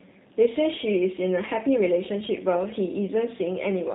they said she is in a happy relationship while he isn't seeing anyone